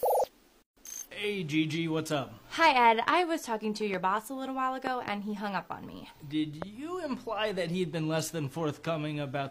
Hey, Gigi, what's up? Hi, Ed. I was talking to your boss a little while ago and he hung up on me. Did you imply that he'd been less than forthcoming about